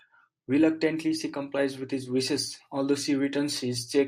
Reluctantly, she complies with his wishes, although she returns his cheque